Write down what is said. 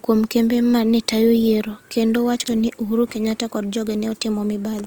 kuom kembe ma ne tayo yiero, kendo wacho ni Uhuru Kenyatta kod joge ne otimo mibadhi.